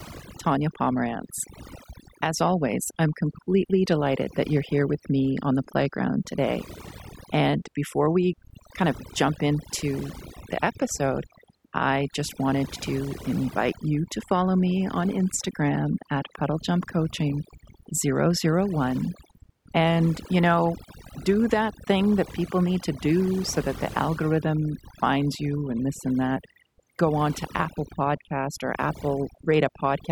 Tanya Pomerantz. As always, I'm completely delighted that you're here with me on the playground today. And before we kind of jump into the episode, I just wanted to invite you to follow me on Instagram at puddlejumpcoaching 001. And, you know, do that thing that people need to do so that the algorithm finds you and this and that. Go on to Apple Podcast or Apple Rate a Podcast